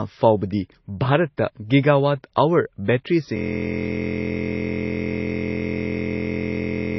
ꯐꯥꯎꯕꯗꯤ ꯚꯥꯔꯠꯇ ꯒꯤꯒꯥꯋꯥꯠ ꯑꯍꯋꯔ ꯕꯦꯇ꯭ꯔꯤꯁꯤꯡ